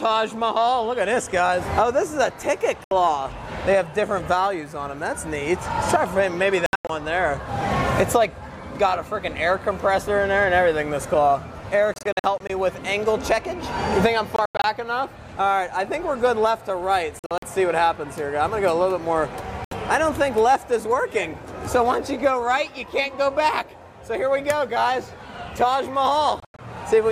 Taj Mahal. Look at this, guys. Oh, this is a ticket claw. They have different values on them. That's neat. Let's try for maybe that one there. It's like got a freaking air compressor in there and everything, this claw. Eric's gonna help me with angle checkage. You think I'm far back enough? All right, I think we're good left to right, so let's see what happens here. I'm gonna go a little bit more I don't think left is working. So once you go right, you can't go back. So here we go, guys. Taj Mahal. See if we